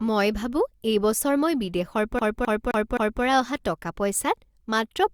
মই ভাবো এইবছৰ মই বিদেশৰ পৰা অহা টকা পইচাত মাত্ৰ